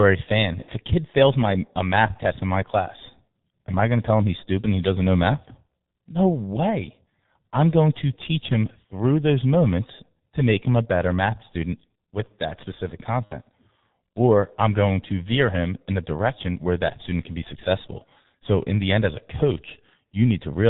are a fan. If a kid fails my a math test in my class, am I going to tell him he's stupid and he doesn't know math? No way. I'm going to teach him through those moments to make him a better math student with that specific content. Or I'm going to veer him in a direction where that student can be successful. So, in the end, as a coach, you need to